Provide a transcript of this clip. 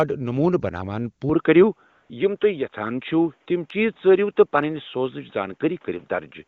نموٗنہٕ بناون پوٗرٕ کٔرِو، یِم تُہۍ یژھان چھِوٕ تِم چیٖز ژٲروٕ تہٕ پنٕنۍ سوزنٕچ زانٛکٲری کروٕ درٕج،